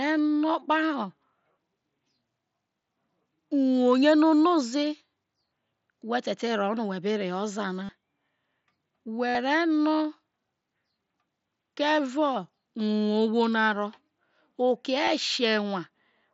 no̱ uwuo no ze tare who tete reho oza na ha no̱ keve uwuo ohwo na o ro oke